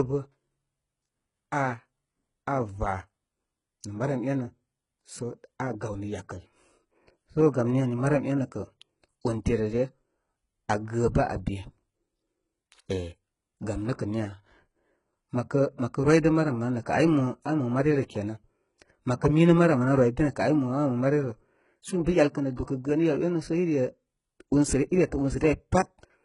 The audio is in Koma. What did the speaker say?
ébə aa-aa va nə marəm énə. So aa gaw nə yakəl so gam ni ani marəm énə kə onti rə ryə, aa gə bə abe. É gam nə kə niya? Məkə makə rwidə marəm manə rə kə ay mo aa mo mari rə kenan məkə minə marəm manə rwidini, rə kə áy mo aa mo mari rə. So mi bə ‘yal kə nə dúkə gəənə, yaw énu sə ire unsə ire tə unsə ryə áy pat